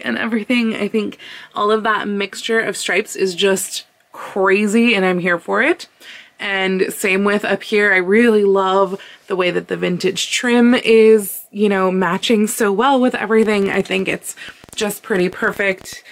and everything. I think all of that mixture of stripes is just crazy and I'm here for it. And same with up here, I really love the way that the vintage trim is, you know, matching so well with everything. I think it's just pretty perfect